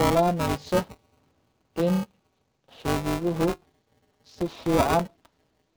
laneysa in xididuhu sifican